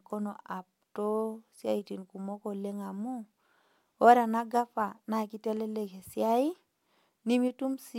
mkono apo tosiatin kumok oleng amu ore ena gava amu kitelek esiai nimitum na